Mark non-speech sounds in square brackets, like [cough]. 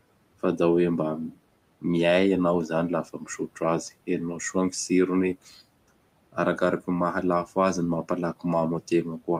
[noise] fa da hoe mba miay hanao izay lafa misotro azy. Henonao soa gny tsirony. [noise] Arakaraky ny mahalafo azy gny mampalaky mamo ategna koa.